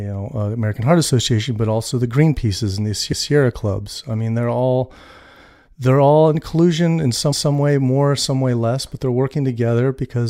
know uh, american heart association but also the greenpeaces and the sierra clubs i mean they're all they're all in collusion in some way more, some way less, but they're working together because